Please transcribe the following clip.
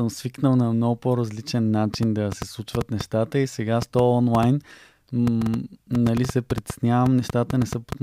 свикнал на много по-различен начин да се случват нещата и сега с то онлайн м- нали се предснявам, нещата не са под